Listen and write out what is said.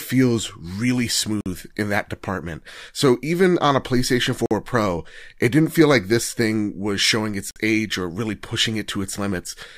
feels really smooth in that department. So even on a PlayStation 4 Pro, it didn't feel like this thing was showing its age or really pushing it to its limits.